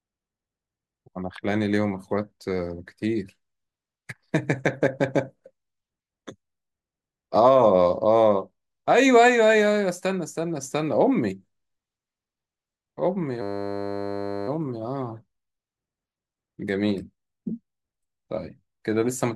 أنا خلاني ليهم إخوات آه، كتير آه آه أيوه أيوه أيوه أيوه استنى استنى استنى أمي أمي أمي آه جميل طيب كده لسه